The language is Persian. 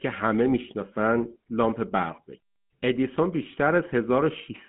که همه میشناسن لامپ برق ادیسون بیشتر از 1600